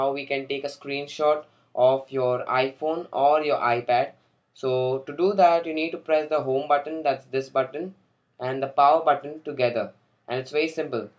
how we can take a screenshot of your iPhone or your iPad. So to do that, you need to press the home button, that's this button and the power button together and it's very simple.